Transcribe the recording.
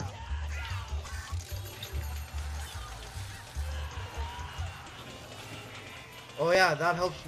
Oh yeah, that helps